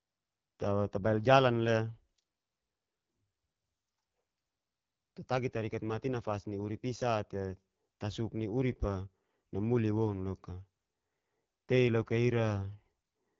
ta bail jalan le tatadi tabail mata'i nafas ni urip'i sa'te tasuk ni uripa namuli woun loka tei loka ira